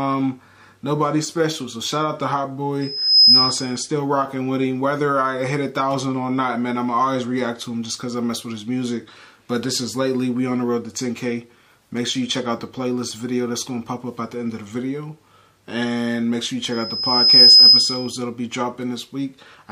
um Nobody Special. So shout out to Hotboii. You know what I'm saying? Still rocking with him. Whether I hit a thousand or not, man, I'ma always react to him just cause I mess with his music. But this is lately, we on the road to 10K. Make sure you check out the playlist video that's gonna pop up at the end of the video. And make sure you check out the podcast episodes that'll be dropping this week. I